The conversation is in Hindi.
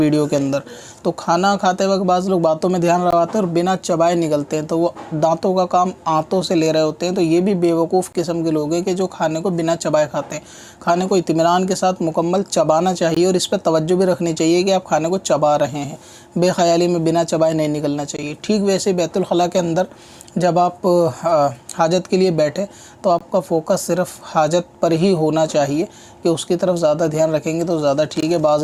वीडियो के अंदर तो खाना खाते वक्त बाद लोग बातों में ध्यान लगाते हैं और बिना चबाए निकलते हैं तो वो दांतों का काम आंतों से ले रहे होते हैं तो ये भी बेवकूफ़ किस्म के लोग हैं कि जो खाने को बिना चबाए खाते हैं खाने को इतमान के साथ मुकम्मल चबाना चाहिए और इस पर तवज्जो भी रखनी चाहिए कि आप खाने को चबा रहे हैं बेख्याली में बिना चबाए नहीं निकलना चाहिए ठीक वैसे बैतुलखला के अंदर जब आप हाजत के लिए बैठे तो आपका फोकस सिर्फ हाजत पर ही होना चाहिए कि उसकी तरफ ज़्यादा ध्यान रखेंगे तो ज़्यादा ठीक है बाज़